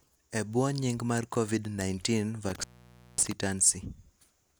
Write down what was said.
e bwo nying' mar COVID-19 Hesitancy